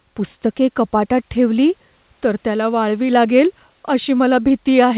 पुस्तके कपाटात ठेवली तर त्याला वाळवी लागेल अशी मला भीती